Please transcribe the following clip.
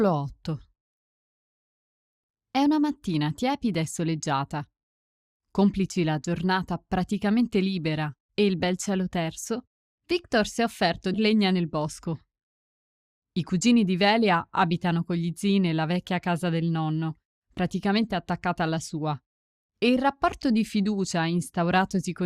8 È una mattina tiepida e soleggiata. Complici la giornata praticamente libera e il bel cielo terso, Victor si è offerto legna nel bosco. I cugini di Velia abitano con gli zii nella vecchia casa del nonno, praticamente attaccata alla sua, e il rapporto di fiducia instauratosi con